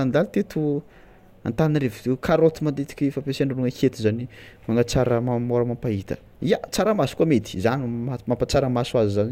nandalo teto Antananarivo karaoty matetiky fampiasan'ôlogno aketo zany, managatsara ma- môra mampahita, ya tsaramaso koa mety, zany no ma- mampahatsara maso an'izaho,